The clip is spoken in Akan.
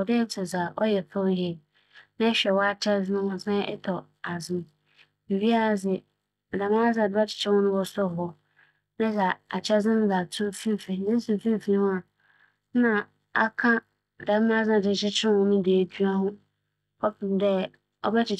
ͻyɛ fɛw. Na ibͻhwɛ mbrɛ akyɛdze no ne yɛbea tse na ahwɛ ho dze atͻ adze a edze bɛkyekyer ho. Onnyi dɛ ekyekyer ma ͻyɛ kufuu pii,